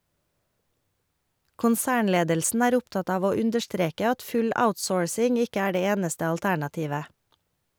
Konsernledelsen er opptatt av å understreke at full outsourcing ikke er det eneste alternativet.